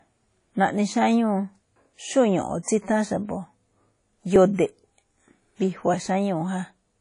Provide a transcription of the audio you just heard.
naꞌne xáñóon. Xó ño̱ꞌo̱n tsí nutháán xa̱bo̱ yo̱de̱ꞌ mbijua̱ xáñuu̱ já,